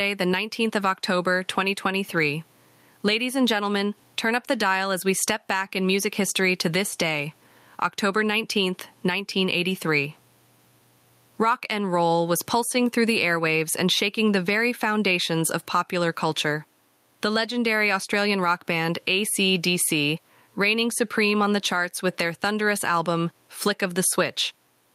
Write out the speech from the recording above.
the 19th of October, 2023. Ladies and gentlemen, turn up the dial as we step back in music history to this day, October 19th, 1983. Rock and roll was pulsing through the airwaves and shaking the very foundations of popular culture. The legendary Australian rock band ACDC, reigning supreme on the charts with their thunderous album, Flick of the Switch,